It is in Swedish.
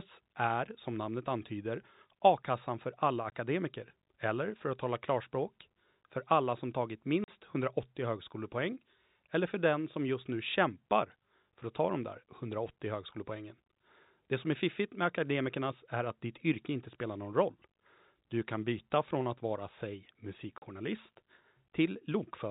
är, som namnet antyder, a-kassan för alla akademiker. Eller, för att tala klarspråk, för alla som tagit minst 180 högskolepoäng eller för den som just nu kämpar för att ta de där 180 högskolepoängen. Det som är fiffigt med akademikernas är att ditt yrke inte spelar någon roll. Du kan byta från att vara, säg, musikjournalist till lokförare